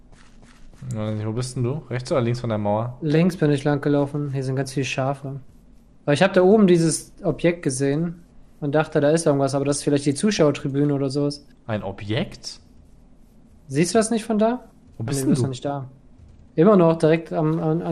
Wo bist denn du? Rechts oder links von der Mauer? Links bin ich lang gelaufen. Hier sind ganz viele Schafe. Weil ich habe da oben dieses Objekt gesehen und dachte, da ist irgendwas, aber das ist vielleicht die Zuschauertribüne oder sowas. Ein Objekt? Siehst du das nicht von da? Wo bist nee, du? bist noch nicht da. Immer noch, direkt am, an, an